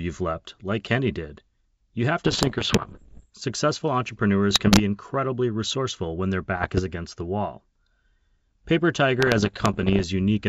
you've leapt, like Kenny did, you have to sink or swim. Successful entrepreneurs can be incredibly resourceful when their back is against the wall. Paper Tiger as a company is unique in